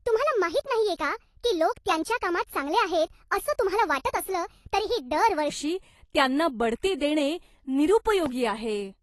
तुम्हाला माहीत नाहीये का की लोक त्यांच्या कामात चांगले आहेत असं तुम्हाला वाटत असलं तरीही दरवर्षी त्यांना बढती देणे निरुपयोगी आहे?